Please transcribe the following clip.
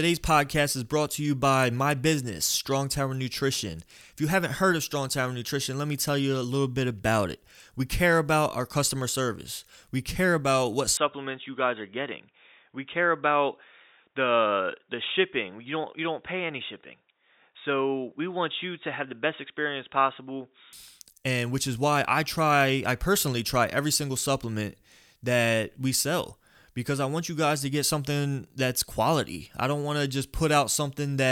Today's podcast is brought to you by my business, Strong Tower Nutrition. If you haven't heard of Strong Tower Nutrition, let me tell you a little bit about it. We care about our customer service. We care about what supplements you guys are getting. We care about the the shipping. You don't you don't pay any shipping. So we want you to have the best experience possible and which is why I try I personally try every single supplement that we sell because I want you guys to get something that's quality. I don't want to just put out something